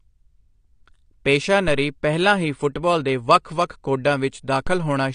ਪੇਸ਼ਾਨਰੀ ਪਹਿਲਾਂ ਹੀ ਫੁੱਟਬਾਲ ਦੇ ਵੱਖ ਵੱਖ ਕੋਡਾਂ ਵਿੱਚ ਦਾਖਲ ਹੋਣਾ